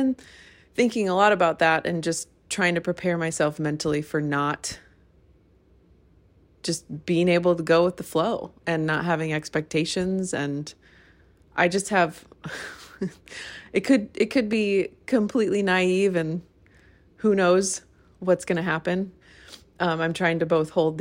been thinking a lot about that and just trying to prepare myself mentally for not just being able to go with the flow and not having expectations and I just have it could it could be completely naive and who knows what's going to happen. Um, I'm trying to both hold